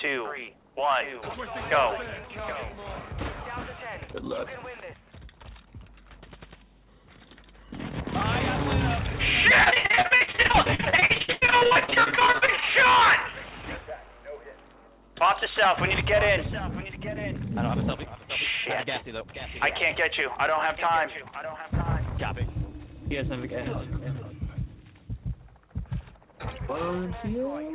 two, one, go. Good luck. Shit, it hit me still! HQ, what's your garbage shot? Pop the self. we need to get in. I don't have a selfie. Shit. I'm gassy though. Gassy. I can't get you. I don't have time. I don't have time. Copy. He doesn't a gas you.